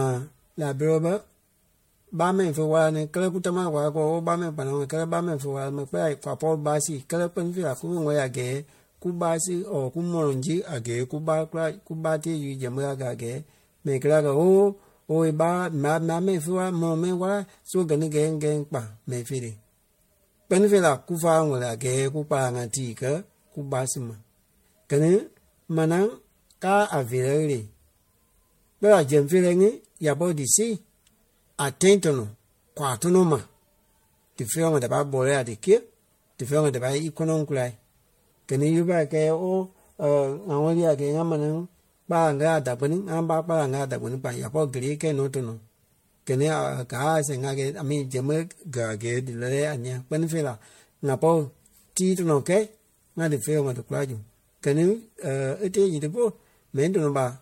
ma Liberia bɛ ɓá mɛni fe wála ní kɛlɛ kú tamaa kwa lí kúwɔ ooo ɓá mɛni kpanaŋɔɔ kɛlɛ ɓa mɛni fe wála ní bɛ kpɛɛ la kwa pɔri ɓá si kɛlɛ kpɛ́ni fêi la kú fe wɛ́lii a gɛɛ kú ɓá si kú mɔlɔŋ si a gɛɛ kú ɓá kula kú ɓá tée zu zɛŋ ɓé a gaa a gɛɛ mɛni kélee a kɛ̀ oooo owei ɓáa m̀á- m̀á mɛni fe a mɔlɔŋ mɛni wála so gɛ ni gɛɛ ŋí gɛɛ ŋí kpa mɛni feerɛi. Kpɛ́ni fêi la kúfa wɛ́lii a gɛɛ kú kpálaŋ tíi kɛ̀ kú ɓá si ma. Gɛ ni manaa káa a feerɛi ɣele kpɛɛ la zɛŋ feerɛi ŋí ya pɔri dí si a tãi tɔnɔ kwaa tɔnɔ ma. Dífeerɛ ŋɔɔ da pai ɓɔlɛɛ̂i a díkîa. Dífeerɛ ŋɔɔ da pai í kɔnɔŋ kula. Gɛ ni ífe pâi kɛɛ yɛ ooo or ŋa ŋɔnɔ lii a gɛɛ ŋa manaa kpálaŋ kɛ̀ a da kpɛ́ni ŋa ɓá kpálaŋ kɛ̀ a da kpɛ́ni kpa ya pɔ̂ri kélee kɛi nɔ tɔnɔ. Gɛ ni aaa gaa a sɛŋ a gɛɛ a mi zɛŋ ɓé gaa a gɛɛ dí lɛ́lɛ a ńîa kpɛ́ni fêi la ŋa pɔri tii tɔnɔ kɛi ŋa dífeerɛ ŋɔɔ díkula zu. Gɛ ni é tée nyíti polu mɛni dɔnɔ ɓa